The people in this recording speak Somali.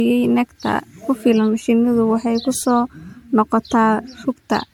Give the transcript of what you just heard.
nectar ku filan, shinnidu waxay ku soo noqotaa rugta.